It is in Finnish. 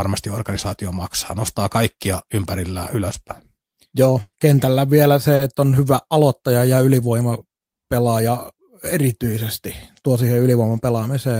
varmasti organisaatio maksaa, nostaa kaikkia ympärillään ylöspäin. Joo, kentällä vielä se, että on hyvä aloittaja ja ylivoimapelaaja erityisesti tuo siihen ylivoiman pelaamiseen